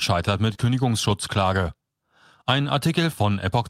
scheitert mit Kündigungsschutzklage. Ein Artikel von Epoch